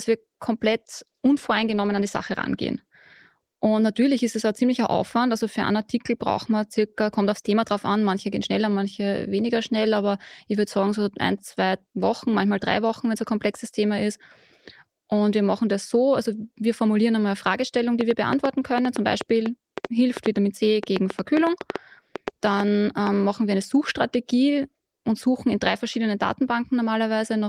dass wir komplett unvoreingenommen an die Sache rangehen. Und natürlich ist es ein ziemlicher Aufwand. Also für einen Artikel braucht man circa, kommt aufs Thema drauf an, manche gehen schneller, manche weniger schnell, aber ich würde sagen, so ein, zwei Wochen, manchmal drei Wochen, wenn es ein komplexes Thema ist. Und wir machen das so, also wir formulieren einmal eine Fragestellung, die wir beantworten können. Zum Beispiel hilft Vitamin C gegen Verkühlung. Dann ähm, machen wir eine Suchstrategie und suchen in drei verschiedenen Datenbanken normalerweise nach